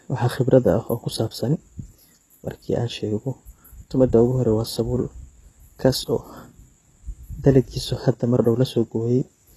waxa qebrah ah oo kusabsan, marki an shego, qebrada ogu hore sabul kaas oo dalagiso hada mar dow lasogoye,